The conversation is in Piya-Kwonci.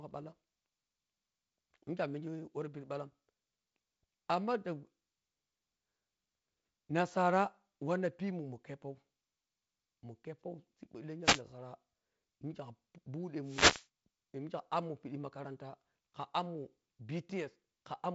kha balla amma shan nasara wanna pimun mu keppo mu keppo sibba lennya nasara mikha budemun mikhe kha ammaun bidhi makaranta kha ammun bts kha